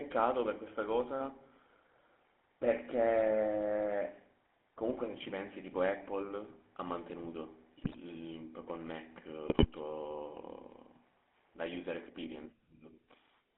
peccato per questa cosa, perché comunque se ci pensi tipo Apple ha mantenuto il, il- con Mac eh, tutto la user experience.